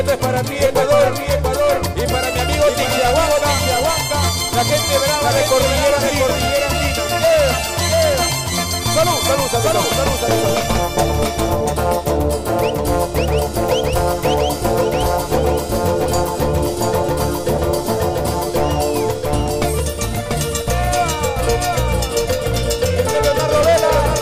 esto es para ti Ecuador y para mi amigo Tigriahuanca, la gente brava de Cordillera Andina. Salud, salud, salud, salud.